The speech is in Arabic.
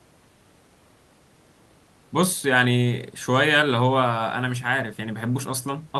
بص يعني شويه اللي هو انا مش عارف يعني بحبوش اصلا